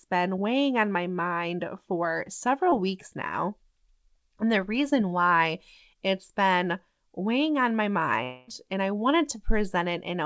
been weighing on my mind for several weeks now. And the reason why it's been weighing on my mind, and I wanted to present it in a